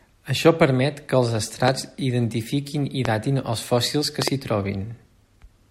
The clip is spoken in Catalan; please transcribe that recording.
Això permet que els estrats identifiquin i datin els fòssils que s'hi trobin.